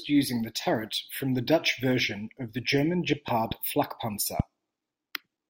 using the turret from the Dutch version of the German Gepard flakpanzer.